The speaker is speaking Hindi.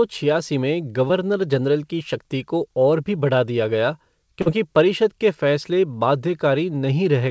छियासी में, गवर्नर जनरल की शक्ति को और भी बढ़ा दिया गया, क्योंकि परिषद् के फैसले बाध्यकारी नहीं रह